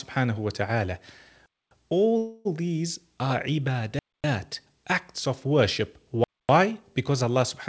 subhanahu wa ta'ala. All these are ibadat, acts of worship. Why? Because Allah subhanahu